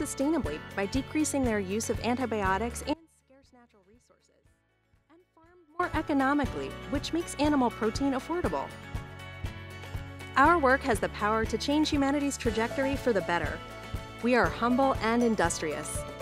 sustainably by decreasing their use of antibiotics and more economically, which makes animal protein affordable. Our work has the power to change humanity's trajectory for the better. We are humble and industrious.